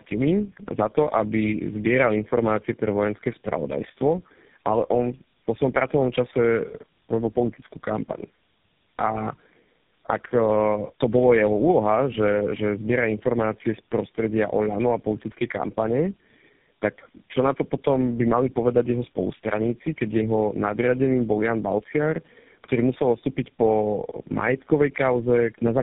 platili za to, aby zbieral informácie pre vojenské spravodajstvo, ale on vo svojom pracovnom čase robil politickú kampaň. A ak e, to bolo jeho úloha, že, že zbiera informácie z prostredia Oľano a politickej kampane, tak čo na to potom by mali povedať jeho spolustraníci, keď jeho nadriadeným bol Jan Balciar, ktorý musel odstúpiť po majetkovej kauze. Na